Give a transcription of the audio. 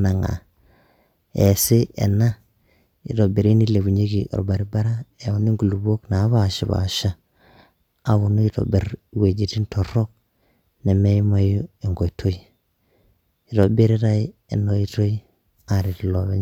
nemenang'aa, eesi ena nitobiri nilepunyeki olbaribara eyauni ilkulukuok naapashipaasha, aponu aitobir iwojitin torrok, nemeimayu enkoitoi, itobiritai ena oitoi aaret iloopeny